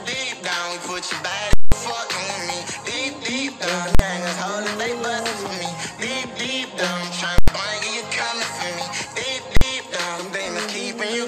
deep down, you put your body, fucking with me Deep, deep down, you ain't as holy, they bustin' for me Deep, deep